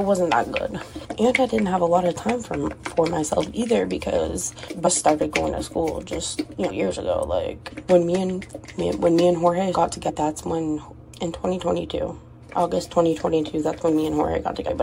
wasn't that good and I didn't have a lot of time for for myself either because just started going to school just you years ago like when me and when me and Jorge got together that's when in 2022 August 2022. That's when me and Jorge got together. but